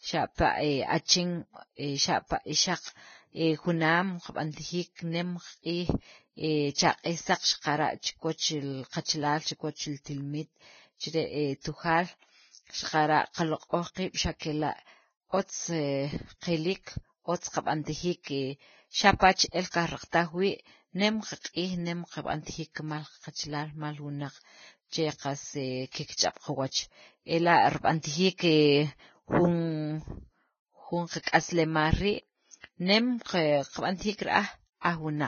Xapa' he achin xapa' ixaq junaam qab'antajiik, nemqaq'iij he cha q'iij saq xaqara' chi kiwach qachalaal chi kiwach li tinimet chire' he Tujaal xaqara' qaloq'oj qiib', xa' kela' otz he qiliik, otz qab'atajiik he xapa' che'el qajraqataj wii' nem qaq'iij, nem qab'antajiik kimal qachalaal rimal li wunaq che qas he kikch'ab' kiwach. Ela' rib'antajiik qak'aslemaal rii' nem qab'antajiik ra'aj aj wunaq.